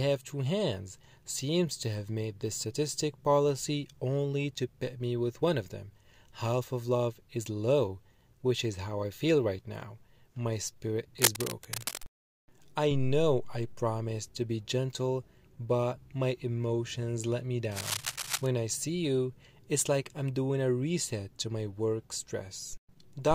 have two hands, seems to have made this statistic policy only to pit me with one of them. Half of love is low, which is how I feel right now. My spirit is broken. I know I promised to be gentle, but my emotions let me down. When I see you, it's like I'm doing a reset to my work stress.